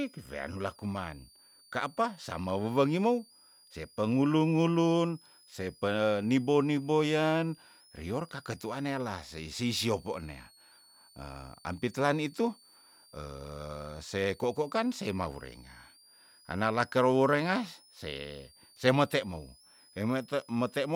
weannulah kuman ka apa same wewongimou sepe ngulu- ngulun sepe nibo- niboyan rior kaketuan nealaseisi siopo nea he ampitran itu se koko kan se mawurenga ana la kerou worengas se- semo temou hemoeto- metemou